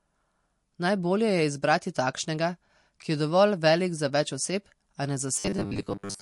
Najbolje je izbrati takšnega, ki je dovolj velik za več oseb, a ne zasede veliko